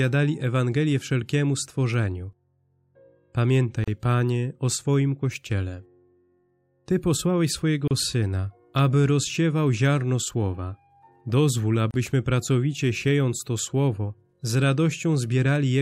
Ewangelię wszelkiemu stworzeniu. Pamiętaj, Panie, o swoim Kościele. Ty posłałeś swojego Syna, aby rozsiewał ziarno słowa. Dozwól, abyśmy pracowicie siejąc to słowo, z radością zbierali